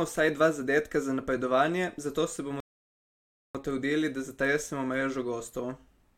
vsaj dva zadetka za napredovanje, zato se bom trudili, da zatresemo mrežo gostov.